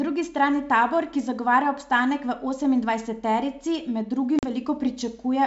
drugi strani tabor, ki zagovarja obstanek v osemindvajseterici, med drugim veliko pričakuje